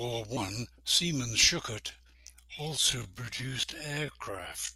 War One Siemens-Schuckert also produced aircraft.